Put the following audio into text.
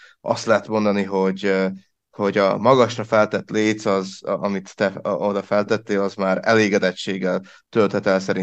azt lehet mondani, hogy hogy a magasra feltett léc, az, amit te oda feltettél, az már elégedettséggel tölthet el